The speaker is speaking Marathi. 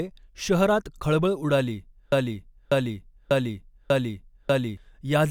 शहरात खळबळ उडाली,